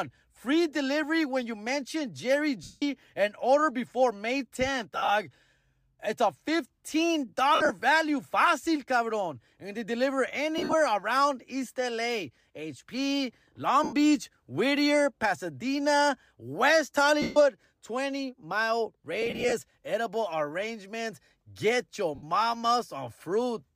Free delivery when you mention Jerry G and order before May 10th, dog. It's a $15 value, fácil, cabrón. And they deliver anywhere around East LA, HP, Long Beach, Whittier, Pasadena, West Hollywood, 20 mile radius, edible arrangements. Get your mamas some fruta